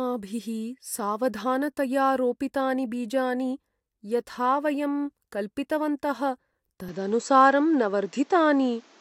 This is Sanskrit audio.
सावधानतया रोपितानि बीजानि यथा वयं कल्पितवन्तः तदनुसारं न वर्धितानि